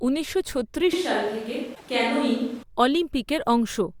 ঊনিশশো ছত্রিশ সাল থেকে ক্যানোয়িং অলিম্পিকের অংশ।